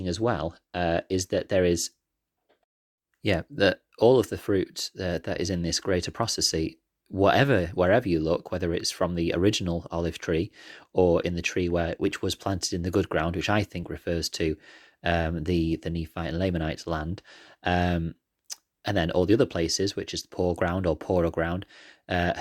as well uh, is that there is, yeah, that all of the fruit uh, that is in this great apostasy, whatever wherever you look, whether it's from the original olive tree or in the tree where which was planted in the good ground, which I think refers to um, the the Nephite and Lamanite land, um, and then all the other places, which is the poor ground or poorer ground, uh,